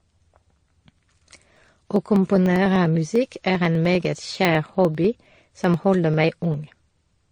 - Å komponere musikk er en meget kjær hobby som holder meg ung.